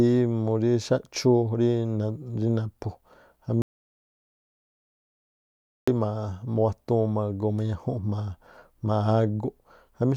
ríí murí xáꞌchúú rí naꞌ- naphu-, jamí rí ma- mawatuun ma̱goo mañajunꞌ jma̱a- jma̱a aguꞌ. Jamí